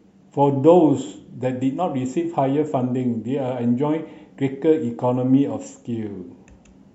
for those that did not receive higher funding they are enjoying greater economy of scale